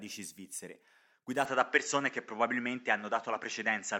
radici svizzere, guidata da persone che probabilmente hanno dato la precedenza